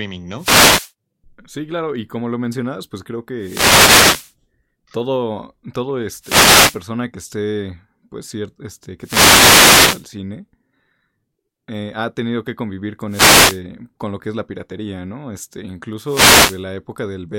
streaming, ¿no? Sí, claro, y como lo mencionabas, pues creo que este todo todo este toda persona que esté pues cierto este que tenga un cierto adepto al cine eh, ha tenido que convivir con este con lo que es la piratería, ¿no? Este incluso desde la época del